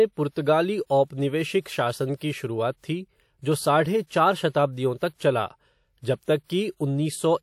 पुर्तगाली औपनिवेशिक शासन की शुरुआत थी, जो साढ़े चार शताब्दियों तक चला, जब तक कि उन्नीस सौ